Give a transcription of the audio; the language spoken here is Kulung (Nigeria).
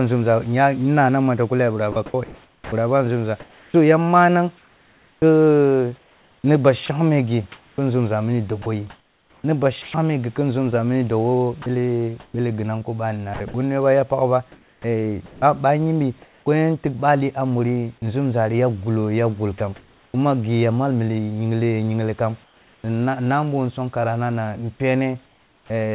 nzumza nya nnana ma takulli a ɓira ba kawai a ɓira ba a nzumza, so ya manang khi ni ba shamgme ghi khi nzumza mini dab wo yi, ni ghi shangme ghi khi nzumza mini dob wo ɓele, ɓele ghi nanko ɓani nari, ɓo neba ya paghba eh ɓha yinbi koyen tigh ɓali a muri nzumza ri ya gulo ya gul kham, kuma ghi ya mal mili nyingle nyingli kham nna nnambo sunkara nana mpeni